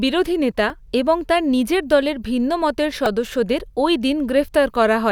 বিরোধী নেতা এবং তার নিজের দলের ভিন্নমতের সদস্যদের ওই দিন গ্রেফতার করা